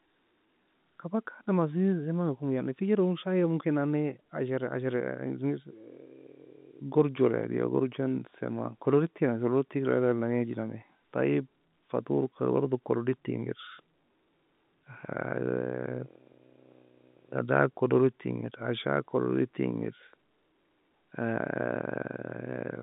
Kabaka adem asiee zemenga komo yani, fejiro shayga mumkina inannae عشرة عشرة engir gorjo la gorjon sama kolodoti yani, kolodoti kir ala naejenami, طيب fatorka برضو kolodoti engir. ghadag kolodoi engir, ashag kolodoi engir.